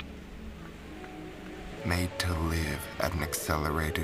made to live at an accelerated